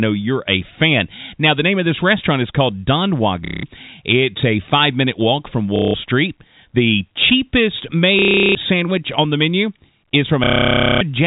know you're a fan. Now, the name of this restaurant is called Don Wagyu. It's a five minute walk from Wall Street. The cheapest made sandwich on the menu is from